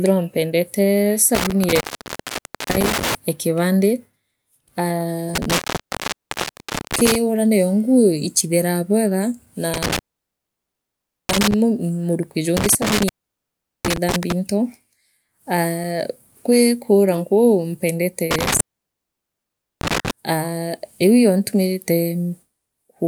mbithairwa mpendete ee kibandi aa ukiura nayo nguu ichitheraa bwega naa m maruki jungi into aa gwii kaura nguu mpendete aa iu iyo ntumirite